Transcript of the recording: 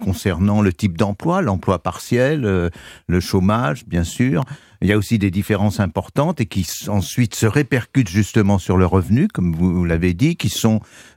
concernant le type d'emploi, l'emploi partiel, euh, le chômage, bien sûr. Il y a aussi des différences importantes et qui ensuite se répercutent justement sur le revenu, comme vous l'avez dit, qui sont